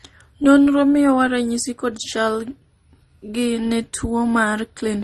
nonro miyowa ranyisi kod chal gi ne tuo mar